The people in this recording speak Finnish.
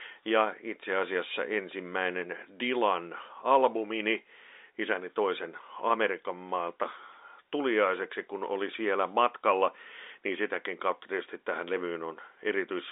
ja itse asiassa ensimmäinen Dylan albumini isäni toisen Amerikan maalta tuliaiseksi, kun oli siellä matkalla, niin sitäkin kautta tietysti tähän levyyn on erityissuhde,